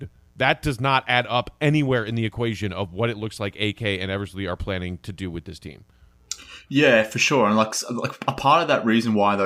that does not add up anywhere in the equation of what it looks like AK and Eversley are planning to do with this team. Yeah, for sure. And like, like a part of that reason why